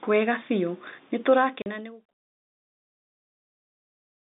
Wega biũ. Nĩtũrakena nĩ gũkorwo na ihinda rĩrĩ rĩa hamwe.